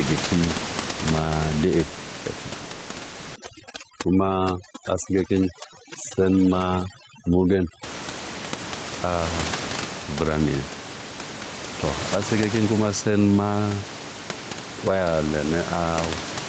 rɚgɨchi madɨkɨn ayam dɚɚgachi kuma asɨlingkih sɚn ma mogɚn a vɨra nɚɚ to asilinkin kuma ma uwya lɚnɚ a